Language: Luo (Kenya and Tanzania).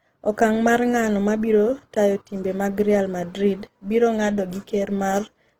Okang' mar ng'ano mabiro tayo timbe mag Real Madrid biro ng'ado gi ker mar